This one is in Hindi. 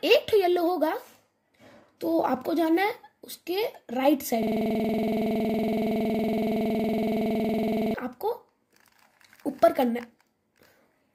एक ठो येल्लो होगा तो आपको जाना है उसके राइट साइड आपको ऊपर करना है